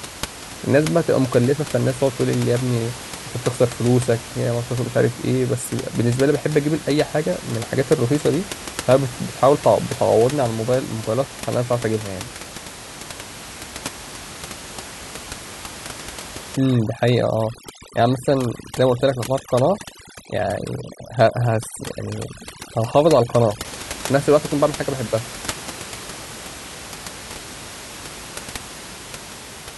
الناس بقى تبقى مكلفة فالناس تقعد تقول لي يا ابني انت بتخسر فلوسك يا ما بتخسر مش عارف ايه بس بالنسبة لي بحب اجيب اي حاجة من الحاجات الرخيصة دي فهي بت- بتحاول تع- بتعوضني عن الموبايل الموبايلات اللي انا مش عارف اجيبها يعني امم دي حقيقة اه يعني مثلا زي ما قلت لك لو فتحت قناة يعني ه... هس... يعني هحافظ على القناة في نفس الوقت اكون بعمل حاجة بحبها